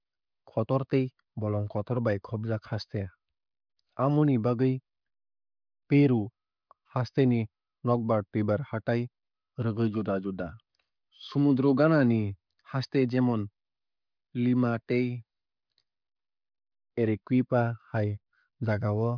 kotor tei bolong kotor bai khopjak haste. Aboni bagui peru haste ni nokbar twuibar hatai rwgui juda juda. Somudra ganani haste jemon lima tei arequipa hai jagao